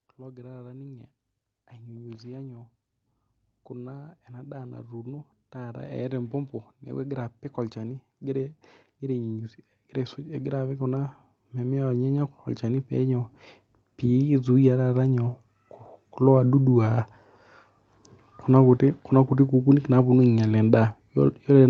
logira taata ninye ai nyunyuzia nyoo kuna ena daa ntuno etaa embumbu eneeku egora apik olchani egira apik kuna mimea enyenak olchani pee nyoo pee zuaia taata nyoo kulo wadudu aa kuna kuti kukunik napuonu ainyal endaa. Yiolo tenankai